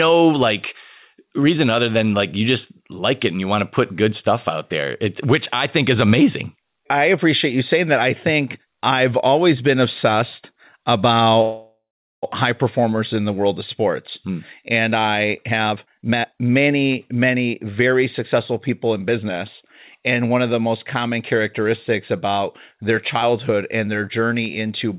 no like reason other than like you just like it and you want to put good stuff out there. It, which I think is amazing. I appreciate you saying that. I think I've always been obsessed about high performers in the world of sports. Hmm. And I have met many, many very successful people in business. And one of the most common characteristics about their childhood and their journey into